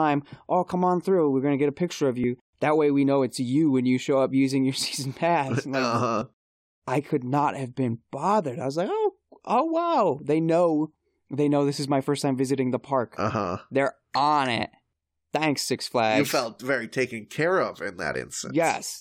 time, oh come on through, we're gonna get a picture of you. That way we know it's you when you show up using your season pass. Like, uh-huh. I could not have been bothered. I was like, oh, oh wow. They know, they know this is my first time visiting the park. Uh huh. They're on it. Thanks, Six Flags. You felt very taken care of in that instance. Yes,